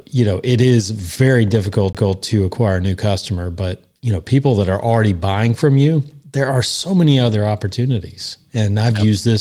you know, it is very difficult to acquire a new customer, but, you know, people that are already buying from you, there are so many other opportunities. And I've yep. used this